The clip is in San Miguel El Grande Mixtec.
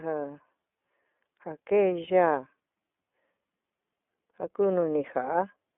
ja ja keé yaá jaku nunija'á.